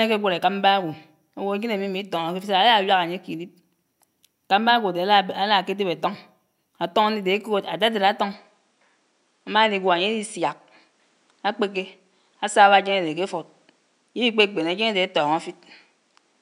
ákégwód ékámbá ágwo áwò ájén ámíámí ítóñóké áfid so that áyá wiák ányé k'ídíb, ékámbá ágwodé álá álákédeb átóñ, átóñ ándédé ékòòd ádàdàd átóñ, 'mádígwó ányédí síák, ákpéké, ásáábá ájén ádé k'éfud, íwí kpékpéné ájén ádé átóñó áfíd